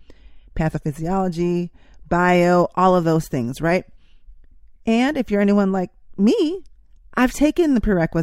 Pathophysiology, bio, all of those things, right? And if you're anyone like me, I've taken the prerequisites